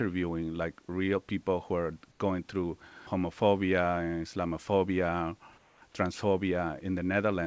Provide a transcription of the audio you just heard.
interviewing like real people who are going through homophobia and Islamophobia, transphobia in the Netherlands.